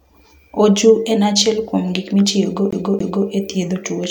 Oju en achiel kuom gik mitiyogo e thiedho tuoche.